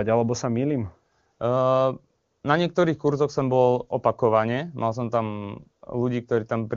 alebo sa milím? Uh, na niektorých kurzoch som bol opakovane, mal som tam ľudí, ktorí tam